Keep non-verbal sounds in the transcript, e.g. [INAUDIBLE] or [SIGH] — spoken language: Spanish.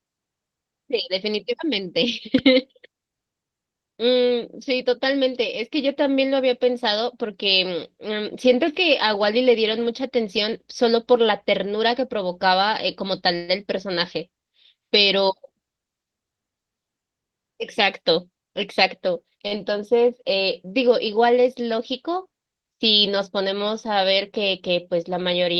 Sí, definitivamente. [LAUGHS] Mm, sí, totalmente. Es que yo también lo había pensado porque mm, mm, siento que a Wally le dieron mucha atención solo por la ternura que provocaba eh, como tal el personaje. Exacto, exacto. Entonces, eh, digo, igual es lógico si nos ponemos a ver que, que pues la mayoría